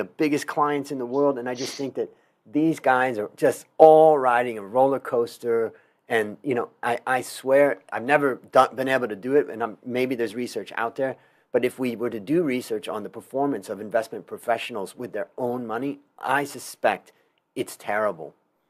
biggest clients in the world, and I just think that these guys are just all riding a roller coaster. And you know, I, I swear I've never done, been able to do it, and I'm, maybe there's research out there. But if we were to do research on the performance of investment professionals with their own money, I suspect it's terrible.